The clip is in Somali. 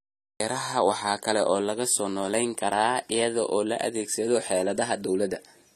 Beeraha waxa kale oo lagu soo noolayn karaa iyada oo la adeegsanayo xeeladaha dawladda.